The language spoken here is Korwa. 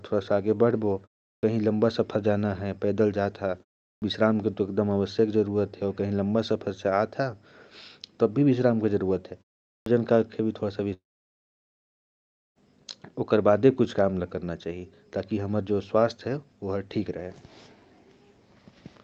जाना है, अभी विश्राम करना पड़ेगा।"